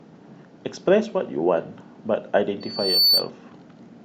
express what you want but identify yourself